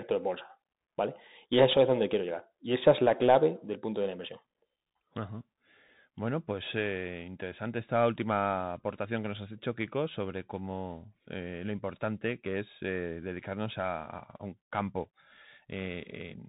en bolsa, ¿vale? Y eso es donde quiero llegar. Y esa es la clave del punto de la inversión. Bueno, pues eh, interesante esta última aportación que nos has hecho, Kiko, sobre cómo eh, lo importante que es eh, dedicarnos a, a, un campo en